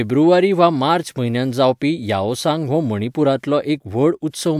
फेब्रुवारी वा मार्च म्हयन्यांत जावपी याओसांग हो मणिपूरांतलो एक व्हड उत्सव